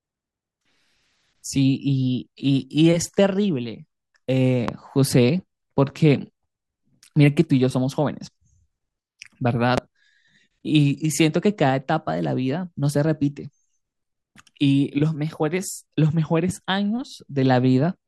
Sí, y, y- y es terrible, eh, José, porque mira que tú y yo somos jóvenes, ¿verdad? Y, y siento que cada etapa de la vida no se repite. Y los mejores, los mejores años de la vida